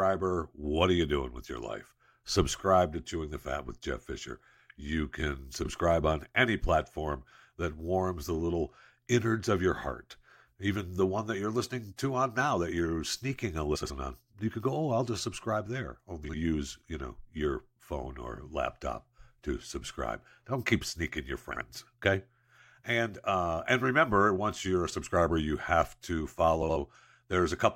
subscriber. What are you doing with your life? Subscribe to Chewing the Fat with Jeff Fisher. You can subscribe on any platform that warms the little innards of your heart. Even the one that you're listening to on now, that you're sneaking a listen on, you could go, oh, I'll just subscribe there. Only use, you know, your phone or laptop to subscribe. Don't keep sneaking your friends, okay? And uh, and remember, once you're a subscriber, you have to follow. There's a couple